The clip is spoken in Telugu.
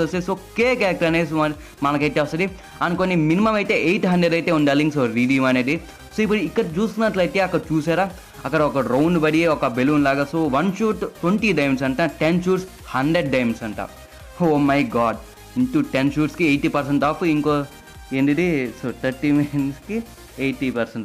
వస్తే సో కే క్యారెక్టర్ అనేది మనకైతే వస్తుంది అనుకోని మినిమం అయితే ఎయిట్ హండ్రెడ్ అయితే ఉంది డలింగ్స్ రీడీమ్ అనేది సో ఇప్పుడు ఇక్కడ చూసినట్లయితే అక్కడ చూసారా అక్కడ ఒక రౌండ్ పడి ఒక బెలూన్ లాగా so one shoot twenty dimes అంట టెన్ షూట్స్ హండ్రెడ్ డైమ్స్ అంట oh my god into ten షూట్స్కి ఎయిటీ పర్సెంట్ ఆఫ్ ఇంకో ఏంటిది సో థర్టీ మినిట్స్కి ఎయిటీ పర్సెంట్